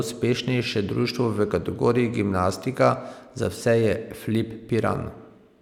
Najuspešnejše društvo v kategoriji gimnastika za vse je Flip Piran.